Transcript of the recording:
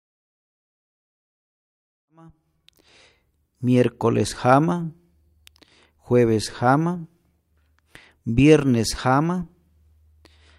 martes jama miercoles jama jueves jama viernes jama